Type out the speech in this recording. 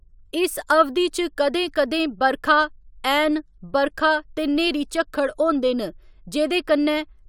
इस अवधि च कदें कदें बरखा, ऐह्‌न बरखा ते न्हेरी झक्खड़ होंदे न जेह्कन्नै